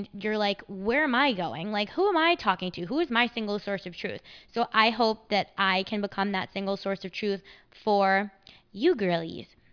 you're like where am i going like who am i talking to who is my single source of truth so i hope that i can become that single source of truth for you girlies